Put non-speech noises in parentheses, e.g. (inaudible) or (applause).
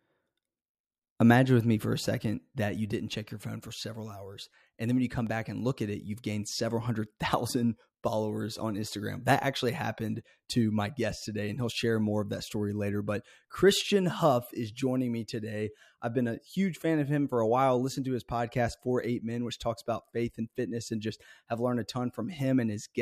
Imagine with me for a second that you didn't check your phone for several hours. And then when you come back and look at it, you've gained several hundred (laughs) thousand followers on Instagram. That actually happened to my guest today, and he'll share more of that story later. But Christian Huff is joining me today. I've been a huge fan of him for a while, Listen to his podcast, Four Eight Men, which talks about faith and fitness, and just have learned a ton from him and his